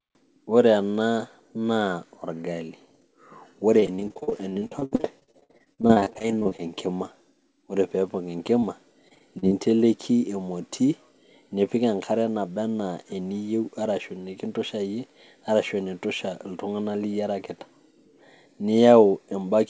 Ore ena, naa orgali. Ore eningo tenintobirr, naa kainok enkima. Ore pepok enkima, ninteleki emoti, nipik enkare naba enaa eniyieu arashu nikintusha yie, arashu enaitusha iltung'anak liyiarakita. Niyau ebakit